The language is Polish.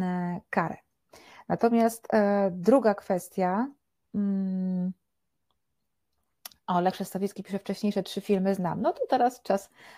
karę. Natomiast e, druga kwestia. Olek Lech Szestowicki pisze wcześniejsze trzy filmy znam. No to teraz czas e,